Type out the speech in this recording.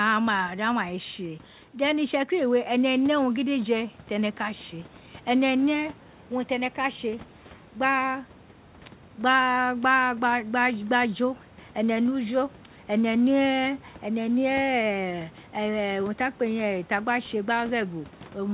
o aghan mai tse, then ene itsekiri we ene ne urun gi dije ti ene ka tse, ene ne une tene ka tse gba jo, ene ne ujo ene ne urun ti a ka tse gba ghegho